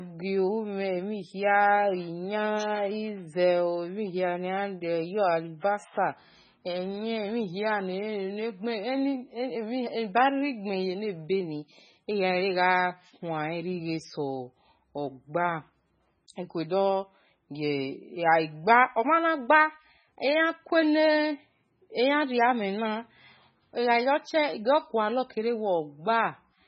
oo emhin hia ize oo, alubasa ehien eba-riri gben ye-ehebeni ahia gha khuan ren righe so gba ega-gba, omhan na gbe eyan kue hore-amhen na agha-fi do-gualor kere ogba.